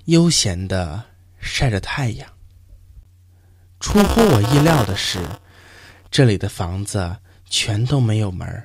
悠闲地晒着太阳。出乎我意料的是，这里的房子全都没有门儿，